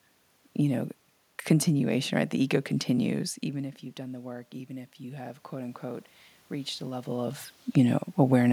you know, continuation. Right, the ego continues even if you've done the work, even if you have quote unquote reached a level of you know awareness